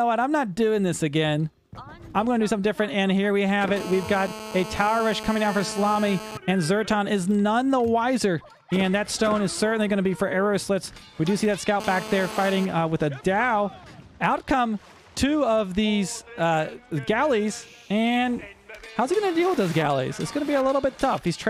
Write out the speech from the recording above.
what? I'm not doing this again. I'm going to do something different. And here we have it. We've got a tower rush coming down for Szalami, and Zerton is none the wiser. And that stone is certainly going to be for arrow slits. We do see that scout back there fighting uh, with a Dhow. Out come two of these uh, galleys. And how's he going to deal with those galleys? It's going to be a little bit tough. He's